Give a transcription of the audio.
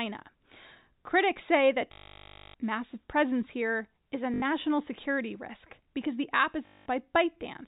China. Critics say that massive presence here is a national security risk because the app is by ByteDance,